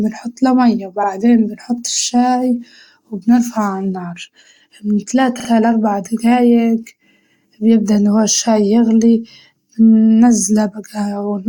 بنحطله مية وبعدين بنحط الشاي وبنرفعه ع النار، من تلاتة لأربع دقايق بيبدا اللي هو الشاي يغلي، بنزله بقى